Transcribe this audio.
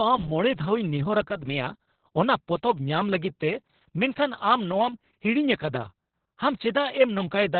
ᱟᱢ ᱢᱚᱬᱮ ᱫᱷᱟᱣᱤᱧ ᱱᱮᱦᱚᱨ ᱟᱠᱟᱫ ᱢᱮᱭᱟ ᱚᱱᱟ ᱯᱚᱛᱚᱵ ᱧᱟᱢ ᱞᱟᱹᱜᱤᱫ ᱛᱮ, ᱢᱮᱱᱠᱷᱟᱱ ᱟᱢ ᱱᱚᱣᱟᱢ ᱦᱤᱲᱤᱧ ᱟᱠᱟᱫᱟ, ᱟᱢ ᱪᱮᱫᱟᱜ ᱮᱢ ᱱᱚᱝᱠᱟᱭᱮᱫᱟ